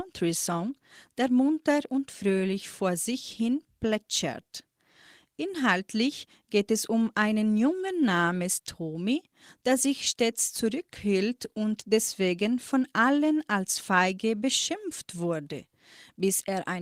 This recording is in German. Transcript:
Country-Song, der munter und fröhlich vor sich hin plätschert. Inhaltlich geht es um einen Jungen namens Tommy, der sich stets zurückhielt und deswegen von allen als feige beschimpft wurde, bis er